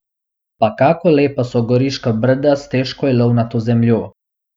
Pa kako lepa so Goriška brda s težko ilovnato zemljo!